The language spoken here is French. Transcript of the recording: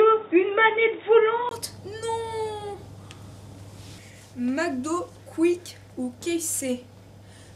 Une manette volante Non McDo, Quick ou KC